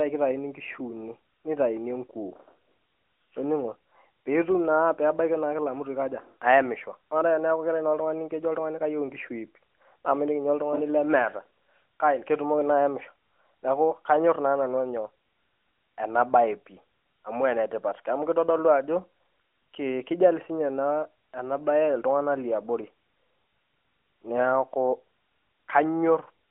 keitayuni enkishu uni, neitaini enkuoo, itoning'o piitum naa peebaki naa [cs[kila mtu aikoja aiyemisho, naaku ama naa an kelo oltungani kayeu inkishu iip naaku mining ninye ltungani lemeeta kake ketumoki naa ayemisho, naaku kanyorr naa nanu enyoo, ena baye pii amu enetipat, amu keitodolu ajo keijali sii ninye ena baye ltungana le abori, naaku kanyorr